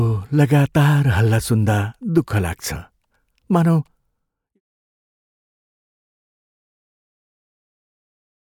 लगातार हल्ला सुन्दा दुख लाग्छ, मानौँ यो ठिकठाक रहनाका लागि सङ्घर्ष गर्नु परेजस्तो